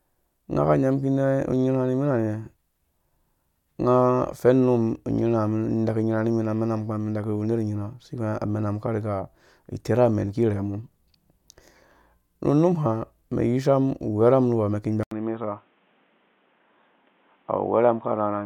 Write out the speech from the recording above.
nga ka nya mi ki dɛ unyirha nga fɛn num unyirha ha mi daki nyirha ni mi na mɛnam kuma mum daku we unerh unyirha si hwenga amenam ka riga iterha amen ki rɛmum unum ha uwerham nuwo mɛn ki gbang ni mesa awu werham akarharha